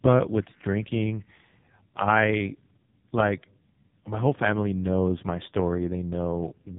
but with drinking, I like my whole family knows my story. They know what